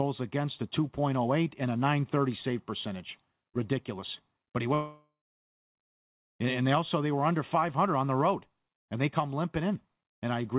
goals against a 2.08, and a 930 save percentage. Ridiculous. But he wasn't And they also, they were under 500 on the road, and they come limping in. And I agree